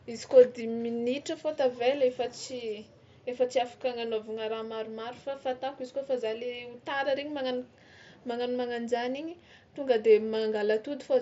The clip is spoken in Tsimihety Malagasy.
Izy kôa dimy minitra fao tavela efa tsy efa tsy afaka agnanaovagna raha maromaro fa fatako izy kaofa za le ho tara regny magnano magnano mana an-jany igny tonga de mangala atody fao